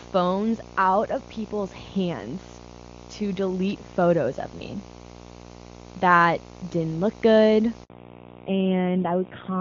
phones out of people's hands to delete photos of me that didn't look good. And I would